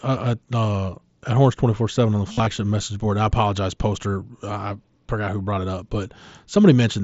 uh, uh, uh, at Horns 24 7 on the flagship message board, I apologize, poster, I forgot who brought it up, but somebody mentioned